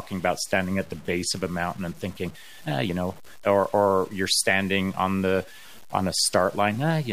about standing at the base of a mountain and thinking, eh, you know, or or you're standing on the on a start line. Eh, you